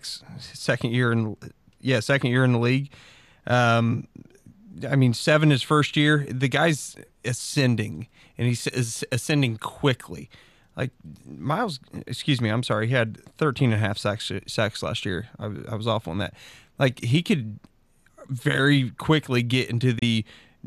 second year in yeah second year in the league. Um, I mean seven his first year. The guy's ascending and he's ascending quickly. Like Myles, excuse me, I'm sorry. He had 13 and a half sacks, sacks last year. I, I was off on that. Like he could very quickly get into the